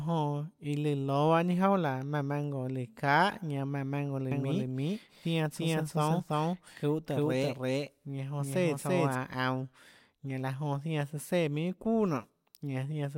jonã iã lùã lóâ bahâ ninâ jouà laã maùnã mango iã lùã çahà ñanã maùnã mango lùã minhà zianã tsouã søã zoúnâ çuhå táå rehå ñanã jonã séã tsouã uáhã aunå ñanã laã jonã zianã søã sùã minhà çuuà nonê ñanã zianã søã